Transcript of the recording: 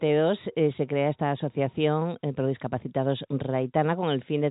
eh, se crea esta asociación eh, pro discapacitados Raitana con el fin de